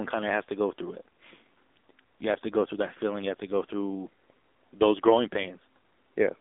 kind of has to go through it. You have to go through that feeling, you have to go through those growing pains. Yeah.